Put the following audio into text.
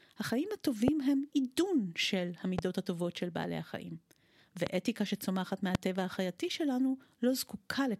החיים הטובים הם עידון של המידות הטובות של בעלי החיים, ואתיקה שצומחת מהטבע החייתי שלנו לא זקוקה